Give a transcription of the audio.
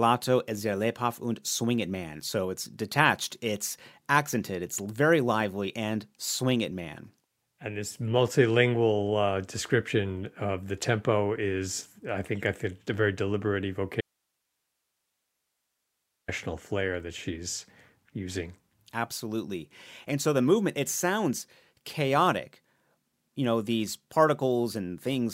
martellato sehr Lebhaft und Swing It Man. So it's detached, it's accented, it's very lively, and Swing It Man. And this multilingual uh, description of the tempo is, I think, I think a very deliberate evocation international flair that she's using. Absolutely. And so the movement, it sounds chaotic. You know, these particles and things